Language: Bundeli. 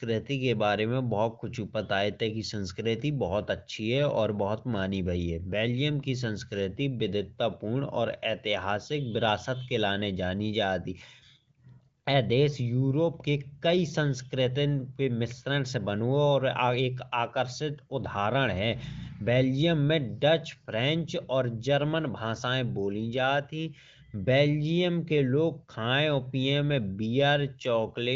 संस्कृति के बारे में बहुत कुछ पता है। इत्ते की संस्कृति बहुत अच्छी है और बहुत मानी भाई है। बेल्जियम की संस्कृति विविधता पूर्ण और ऐतिहासिक विरासत के लिए जानी जाती है। यह देश यूरोप के कई सांस्कृतिक मिश्रण से बनो भावो है। और यहाँ का आकर्षण का उदाहरण है। बेल्जियम में डच भाषा और जर्मन भाषाएँ बोली जाती हैं। बेल्जियम के लोग खायें पियें में बियर चॉकलेट